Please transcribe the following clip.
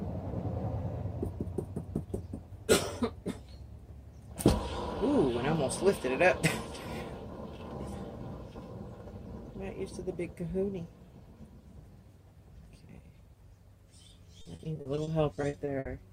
almost lifted it up. not used to the big Kahuni. Okay. That needs a little help right there.